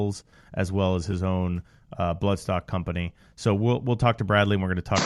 as well as his own uh, bloodstock company. So we'll we'll talk to Bradley. and We're going to talk